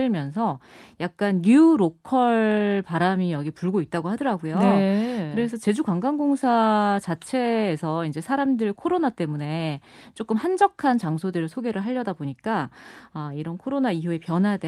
만들면서 약간 뉴 로컬 바람이 여기 불고 있다고 하더라고요. 네. 그래서 제주 관광공사 자체에서 이제 사람들 코로나 때문에 조금 한적한 장소들을 소개를 하려다 보니까 아, 이런 코로나 이후에 변화된